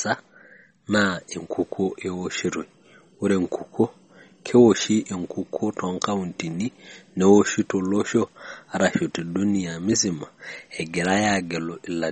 naa enkuko eoshitoi, ore enkukuo keoshi enkuko too nkauntini, neoshi tolosho, arashu te dunia musiama, egirae aagelu